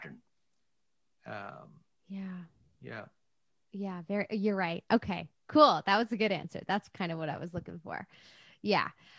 pattern. Um, yeah. Yeah. Yeah. Very. You're right. Okay. Cool. That was a good answer. That's kind of what I was looking for. Yeah.